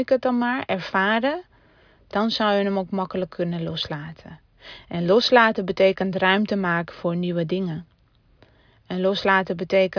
ik het dan maar, ervaren, dan zou je hem ook makkelijk kunnen loslaten. En loslaten betekent ruimte maken voor nieuwe dingen. En loslaten betekent